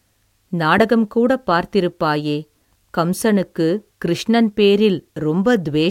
நாடகம்கூடப் பார்த்திருப்பாயே, கம்ஸனுக்குக் கிருஷ்ணன் பேரில், ரொம்பத் துவேஷம்.